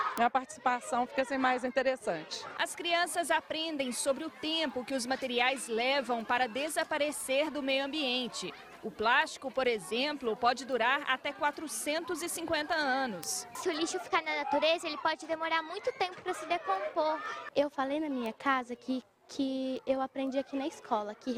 minha participação fica assim mais interessante. As crianças aprendem sobre o tempo que os materiais levam para desaparecer do meio ambiente. O plástico, por exemplo, pode durar até 450 anos. Se o lixo ficar na natureza, ele pode demorar muito tempo para se decompor. Eu falei na minha casa que que eu aprendi aqui na escola, que